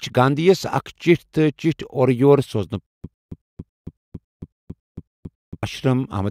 گاندھی یَس اکھ چِٹھ تہٕ چٹھ اورٕ یور سوزنہٕ آشرم